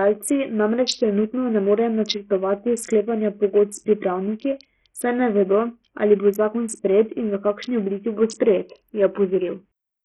namreč trenutno ne morejo načrtovati sklepanja pogodb s pripravniki, saj ne vedo, ali bo zakon sprejet in v kakšni obliki bo sprejet, je opozoril.